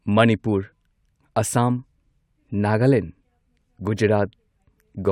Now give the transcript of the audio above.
Manipur Assam Nagaland Gujarat